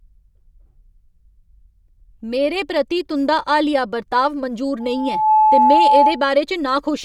मेरे प्रति तुं'दा हालिया बर्ताव मंजूर नेईं ऐ ते में एह्दे बारे च नाखुश